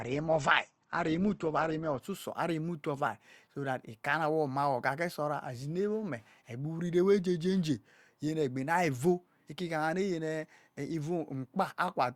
arume ovai arume otu-ovai arume ususo arume to-ovai so that ikanna-wo mawoga gesora, ashin neawame egbi uwut irewo ejeje njea, yen egbi nai ivu ikegha yene ivu mea-nkpa akwa